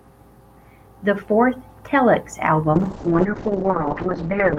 The fourth Telex album, "Wonderful World", was barely